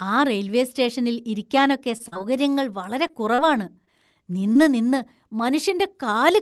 ആ റെയില്‍വേ സ്‌റ്റേഷനില്‍ ഇരിക്കാനൊക്കെ സൗകര്യങ്ങള്‍ വളരെ കുറവാണ്, നിന്ന്, നിന്ന്, മനുഷ്യന്റെ കാല്